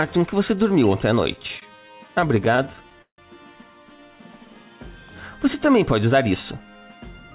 em que você dormiu ontem à noite. Ah, obrigado. Você também pode usar isso.